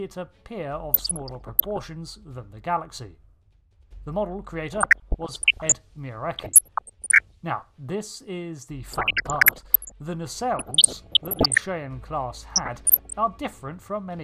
it appear of smaller proportions than the Galaxy. The model creator was Ed Miarecki. Now, this is the fun part. The nacelles that the Cheyenne class had are different from many